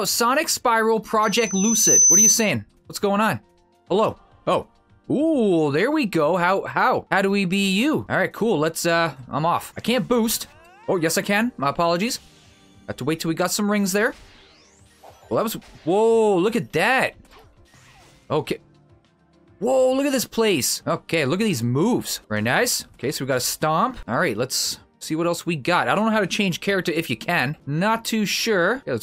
out Sonic Spiral Project Lucid. What are you saying? What's going on? Hello. Oh. Ooh, there we go. How, how? How do we be you? All right, cool. Let's, uh, I'm off. I can't boost. Oh, yes, I can. My apologies. I have to wait till we got some rings there. Well, that was, whoa, look at that. Okay. Whoa, look at this place. Okay, look at these moves. Very nice. Okay, so we got a stomp. All right, let's See what else we got. I don't know how to change character if you can. Not too sure. Yeah, let's